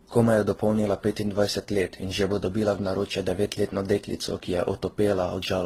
Komaj je dopolnila petindvajset let, in že bo dobila v naročje devetletno deklico, ki je otopela od